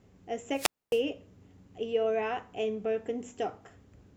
Acexspade Iora and Birkenstock